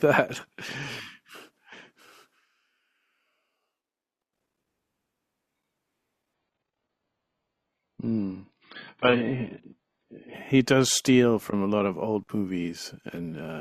that. Mm. But eh, he does steal from a lot of old movies and uh